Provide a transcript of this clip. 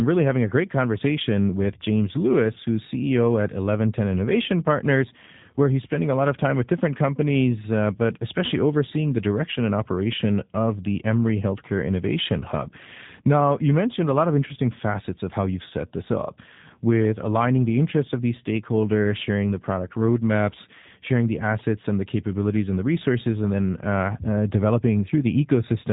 really having a great conversation with James Lewis, who's CEO at 1110 Innovation Partners, where he's spending a lot of time with different companies, uh, but especially overseeing the direction and operation of the Emory Healthcare Innovation Hub. Now, you mentioned a lot of interesting facets of how you've set this up with aligning the interests of these stakeholders, sharing the product roadmaps, sharing the assets and the capabilities and the resources, and then uh, uh, developing through the ecosystem